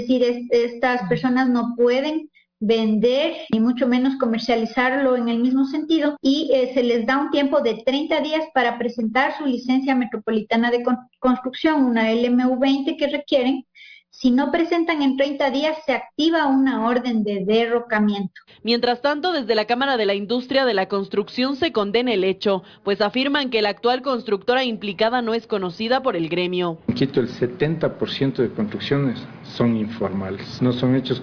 decir, estas personas no pueden vender ni mucho menos comercializarlo en el mismo sentido y eh, se les da un tiempo de 30 días para presentar su licencia metropolitana de construcción, una LMU20 que requieren si no presentan en 30 días, se activa una orden de derrocamiento. Mientras tanto, desde la Cámara de la Industria de la Construcción se condena el hecho, pues afirman que la actual constructora implicada no es conocida por el gremio. En Quito, el 70% de construcciones son informales. No son hechos